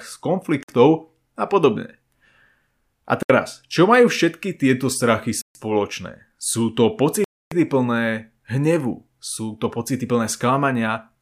z konfliktov a podobne. A teraz, čo majú všetky tieto strachy spoločné? Sú to pocity plné hnevu, sú to pocity plné sklamania,